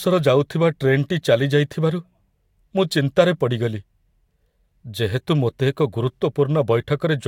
ଯାଉଥିବା ଟ୍ରେନ୍‌ଟି ଚାଲିଯାଇଥିବାରୁ ମୁଁ ଚିନ୍ତାରେ ପଡ଼ିଗଲି, ଯେହେତୁ ମୋତେ ଏକ ଗୁରୁତ୍ୱପୂର୍ଣ୍ଣ ବୈଠକରେ